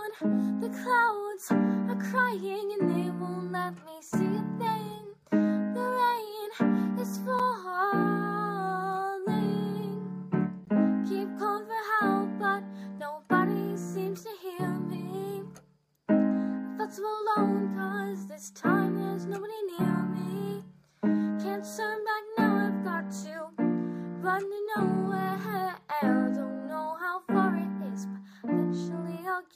moon. The clouds are crying, and they won't let me see it there. This time there's nobody near me. Can't turn back now, I've got to run to nowhere. Don't know how far it is, but eventually I'll